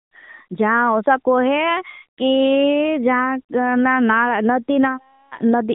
जान उसा कोहे जान